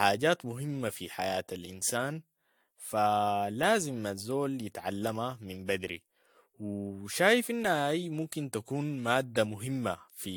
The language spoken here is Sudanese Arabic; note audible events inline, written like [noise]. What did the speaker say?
حاجات مهمة في حياة الانسان، فا [hesitation] لازم الزول يتعلمها من بدري و شايف انو اي ممكن تكون مادة مهمة في